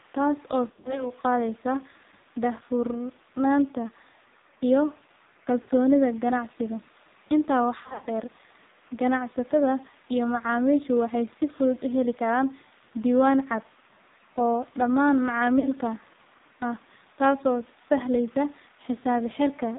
taas oo sare u qaadaysa daahfurnaanta iyo kalsoonida ganacsiga. Intaa waxaa dheer, ganacsatada iyo macaamiishu waxay si fudud u heli karaan diiwaan cad oo dhammaan macaamillada ah, taasoo sahlaysa xisaab-xirka